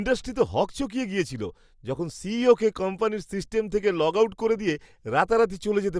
industry তো হকচকিয়ে গিয়েছিল, যখন সিইও কে কোম্পানির সিস্টেম থেকে লগ আউট করে দিয়ে রাতারাতি চলে যেতে